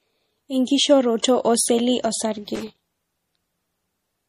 enkishoroto oseli osarge